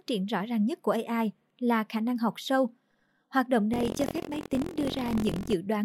triển rõ ràng nhất của AI là khả năng học sâu. Hoạt động này cho phép máy tính đưa ra những dự đoán,